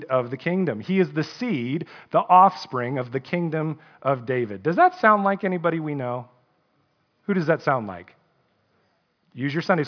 of the kingdom. He is the seed, the offspring of the kingdom of David. Does that sound like anybody we know? Who does that sound like? Use your Sunday